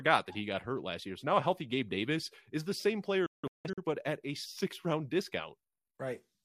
forgot that he got hurt last year. So now a healthy Gabe Davis is the same player last year, but at a six round discount. Right.